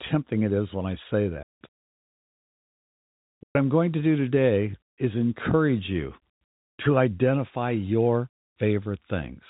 tempting it is when I say that. I'm going to do today is encourage you to identify your favorite things.